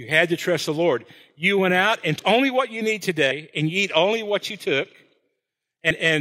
had to trust the Lord. You went out and only what you need today, and you eat only what you took and, and,